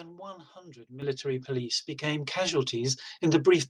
than one hundred military police became casualties in the brief